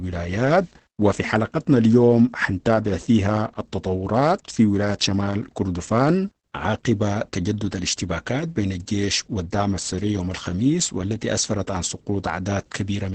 الولايات وفي حلقتنا اليوم حنتابع فيها التطورات في ولاية شمال كردفان عقب تجدد الاشتباكات بين الجيش والدعم السري يوم الخميس والتي أسفرت عن سقوط أعداد كبيرة